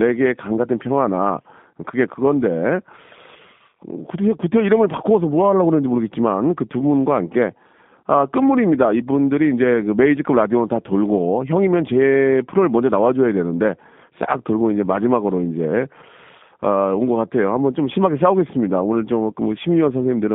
레게 강 같은 평화나, 그게 그건데, 구태, 구태 이름을 바꾸어서 뭐 하려고 그러는지 모르겠지만, 그 두 분과 함께, 아, 끝물입니다. 이분들이 이제 그 메이지급 라디오는 다 돌고 형이면 제 프로를 먼저 나와줘야 되는데 싹 돌고 이제 마지막으로 이제 아, 온것 같아요. 한번 좀 심하게 싸우겠습니다. 오늘 좀뭐 그 심의위원 선생님들은